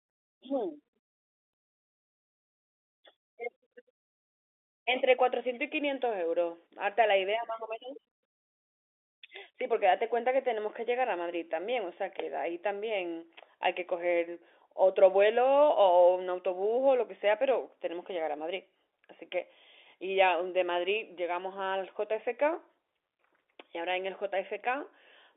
Ujú. Entre 400 y 500 euros. Harta la idea, más o menos. Sí, porque date cuenta que tenemos que llegar a Madrid también, o sea que de ahí también hay que coger otro vuelo o un autobús o lo que sea, pero tenemos que llegar a Madrid. Así que, y ya de Madrid llegamos al JFK Y ahora en el JFK,